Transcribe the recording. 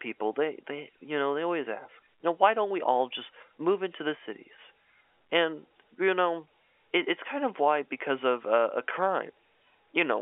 people they they you know they always ask you know why don't we all just move into the cities and you know it, it's kind of why because of uh, a crime you know